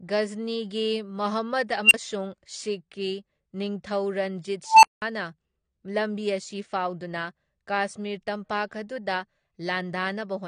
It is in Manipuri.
ꯒꯖꯅꯤꯒꯤ ꯃꯥꯍꯃꯨꯗ ꯑꯃꯁꯨꯡ ꯁꯤꯈꯀꯤ ꯅꯤꯡꯊꯧ ꯔꯟꯖꯤꯠ ꯁꯤꯡꯍꯅ ꯂꯝꯕꯤ ꯑꯁꯤ ꯐꯥꯎꯗꯨꯅ ꯀꯥꯁꯃꯤꯔ ꯇꯝꯄꯥꯛ ꯑꯗꯨꯗ ꯂꯥꯟꯗꯥꯅꯕ